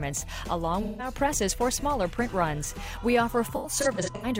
along presses for smaller print runs. We offer full-service bindery